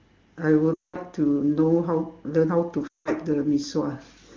I would like to know how learn how to fried the mee-sua